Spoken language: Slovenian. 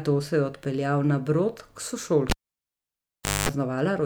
Nato se je odpeljal na Brod k sošolki, praznovala